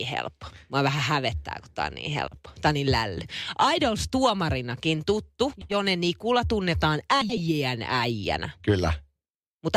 helppo. Mä vähän hävettää, kun tää on niin helppo. Tää on niin lälly. Idols-tuomarinakin tuttu, Jone Nikula tunnetaan äijien äijänä. Kyllä mutta